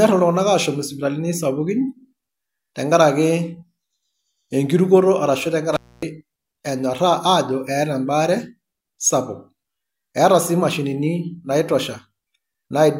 iltunganak aashom isipitalini sapukin tenkaraki enkirukoto arashu tenkaraki enyoraa aajo eeta embaare sapuk. Eeta sii imashinini naitosha naidim